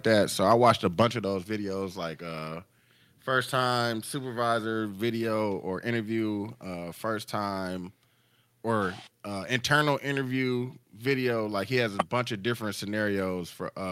that. So I watched a bunch of those videos, like uh, first time supervisor video or interview, uh, first time or internal interview video. Like he has a bunch of different scenarios for